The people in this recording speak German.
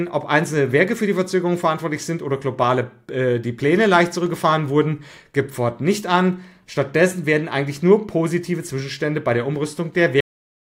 Ob einzelne Werke für die Verzögerung verantwortlich sind oder globale äh, die Pläne leicht zurückgefahren wurden, gibt Ford nicht an. Stattdessen werden eigentlich nur positive Zwischenstände bei der Umrüstung der Werke veröffentlicht.